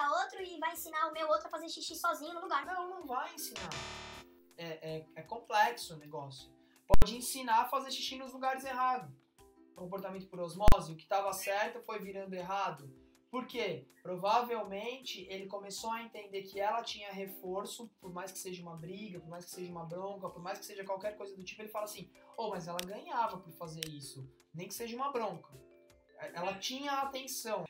outro e vai ensinar o meu outro a fazer xixi sozinho no lugar. Não, não vai ensinar é, é, é complexo o negócio. Pode ensinar a fazer xixi nos lugares errados. Comportamento por osmose, o que estava certo foi virando errado. Por quê? Provavelmente ele começou a entender que ela tinha reforço, por mais que seja uma briga, por mais que seja uma bronca, por mais que seja qualquer coisa do tipo, ele fala assim: oh, mas ela ganhava por fazer isso, nem que seja uma bronca. É, ela tinha atenção.